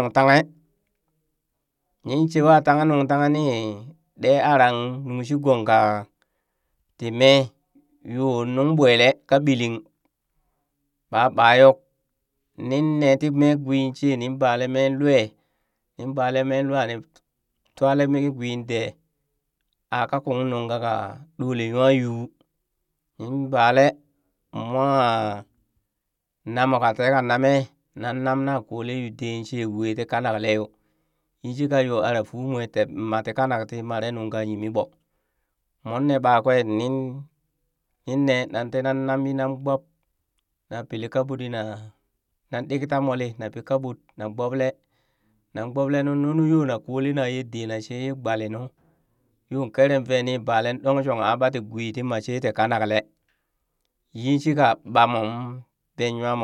nung tanghee nin shewa tanghe nung tanghee ni ɗe aran nuŋshigong kaa ti mee yoo nungɓwelee ka ɓiling ɓa ɓayok nin nee tii mee gweeshe nin balen meen lwaa nin balee mee lwaa nin tw- twalee mee gwee dee aa kakung nun ka ka ɗolee nwa yuu mm bale mwa namooh ka tee ka namee nan nem na koolee yu dee shee wee tii kanakle yoo, yin shika yo ara fuumoo teb ma ti kanak ti mare nuŋ ka yimi ɓoo moon ne ɓakwee, nin ne nan ti nan nam yinan gbob na pili kaɓutɗi nan ɗikta moli nan pili kaɓutɗi nan ɗikta moli na pi kaɓut na gboblee nan gbobelee nu nu yo na kole ye dee nu she yee gbalit nu yon kere vee nii balee ɗonshong aa ɓatii gwee tii ma shee tii kanakle yin shika ɓaa moon been nywaa